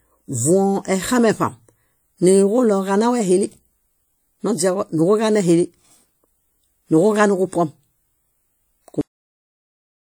Vuõ exameṗam, niġuɭo kanau ehili noźiaġo, niġuġanehili, niġuġaniġupuom, kumooġo